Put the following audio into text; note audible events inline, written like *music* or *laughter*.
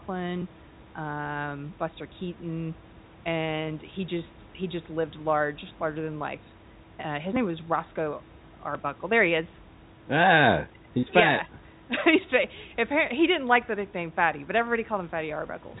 Chaplin, um, Buster Keaton, and he just he just lived large, larger than life. Uh, his name was Roscoe Arbuckle. There he is. Ah, he's fat. Yeah. *laughs* Apparently, he didn't like the nickname Fatty, but everybody called him Fatty Arbuckle.